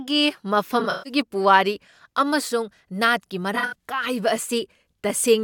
ꯃꯐꯝ ꯑꯗꯨꯒꯤ ꯄꯨꯋꯥꯔꯤ ꯑꯃꯁꯨꯡ ꯅꯥꯠꯀꯤ ꯃꯔꯥꯡ ꯀꯥꯏꯕ ꯑꯁꯤ ꯇꯁꯦꯡꯅ